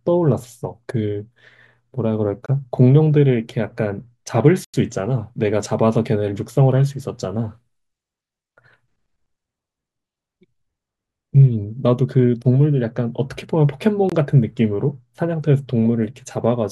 떠올랐었어. 그, 뭐라 그럴까? 공룡들을 이렇게 약간 잡을 수 있잖아. 내가 잡아서 걔네를 육성을 할 수 있었잖아. 음, 나도 그 동물들 약간 어떻게 보면 포켓몬 같은 느낌으로 사냥터에서 동물을 이렇게 잡아가지고